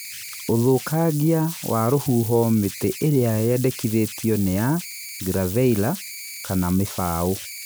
Ũthũkangia wa rũhuho mĩtĩ ĩrĩa yendekithĩtio ni ya giraveilla kana mĩfaũ